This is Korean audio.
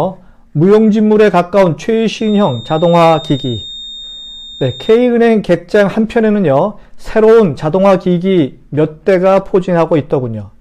무용지물에 가까운 최신형 자동화 기기. 네, K은행 객장 한편에는요. 새로운 자동화 기기 몇 대가 포진하고 있더군요.